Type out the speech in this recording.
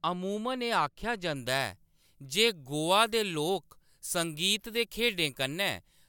अमूमन एह्‌‌ आखेआ जंदा ऐ जे 'गोवा दे लोक संगीत ते खेढें कन्नै